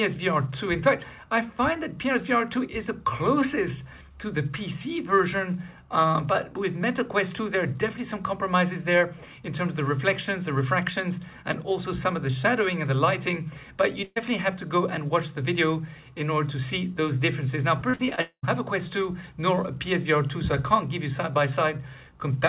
psvr 2 in fact i find that psvr 2 is the closest to the PC version. Uh, but with Meta Quest 2, there are definitely some compromises there in terms of the reflections, the refractions, and also some of the shadowing and the lighting. But you definitely have to go and watch the video in order to see those differences. Now, personally, I have a Quest 2 nor a PSVR 2, so I can't give you side-by-side comparison,